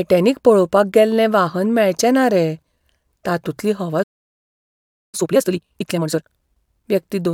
Titanic पळोवपाक गेल्लें वाहन मेळचे ना रे, तातूंतली हवा सोंपली आसतली इतले म्हणसर. व्यक्ती दोन